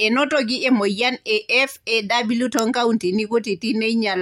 Enotoki emoyian e (FAW) too nkauntini kutiti neinyiala